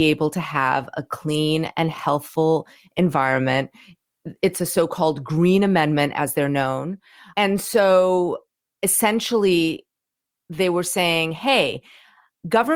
able to have a clean and healthful environment. It's a so called Green Amendment, as they're known. And so essentially, they were saying, hey,